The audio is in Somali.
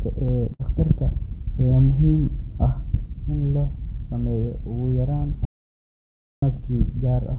ee dhakhtarka ayaa muhiim ah in la sameeyo ugu yaraan sanadkii, gaar